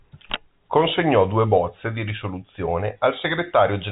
Consegnò due bozze di risoluzione al segretario